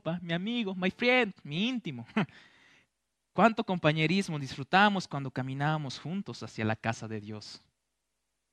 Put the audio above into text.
mi amigo, my friend, mi íntimo. Cuánto compañerismo disfrutamos cuando caminábamos juntos hacia la casa de Dios